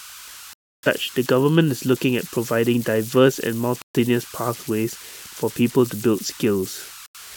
such the government is looking at providing diverse and multitudinous pathways for people to build skills